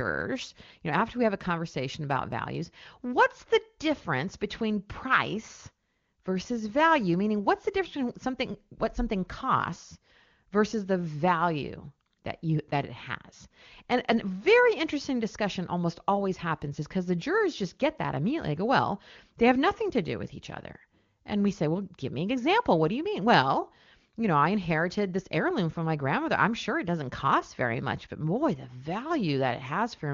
jurors, you know, after we have a conversation about values, what's the difference between price versus value? Meaning what's the difference between something what something costs versus the value that you that it has. And a very interesting discussion almost always happens is because the jurors just get that immediately. They go, well, they have nothing to do with each other. And we say, well, give me an example. What do you mean? Well, you know, I inherited this heirloom from my grandmother. I'm sure it doesn't cost very much, but boy, the value that it has for